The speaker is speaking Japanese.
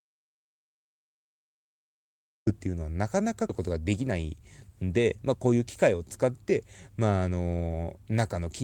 っていうのはなかなかことができないで、まあ、こういう機械を使って、まあ、あの中の筋